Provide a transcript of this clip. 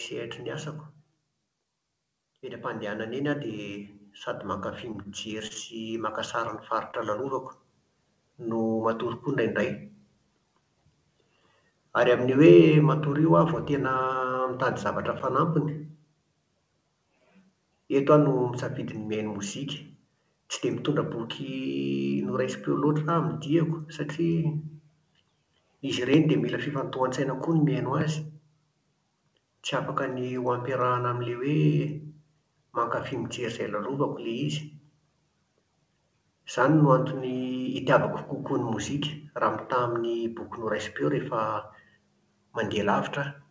sehatry ny asako. Eny am-pandehanana eny aho dia sady mankafy mijery sy maka sary ny faritra lalovako, no matory koa indraindray. Ary amin'io hoe matory io aho vao tena mitady zavatra fanampiny. Eto aho no misafidy ny mihaino mozika. Tsy dia mitondra boky noraisim-peo loatra aho amin'ny diako, satria izy ireny dia mila fifantohantsaina koa ny mihaino azy. Tsy afaka ny ho ampiarahana amin'ilay hoe mankafy mijery izay lalovako ilay izy. Izany no antony itiavako kokoa ny mozika raha mitaha amin'ny boky noraisim-peo rehefa mandeha lavitra aho